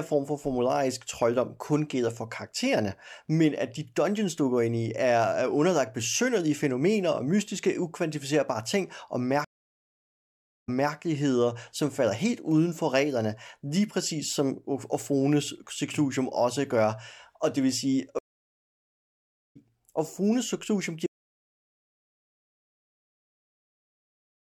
form for formularisk trolddom kun gælder for karaktererne, men at de dungeons, du går ind i, er, er underlagt besynderlige fænomener og mystiske, ukvantificerbare ting og mærkeligheder, som falder helt uden for reglerne, lige præcis som Ophones Seclusion også gør. Og det vil sige, og Fune Succusum giver som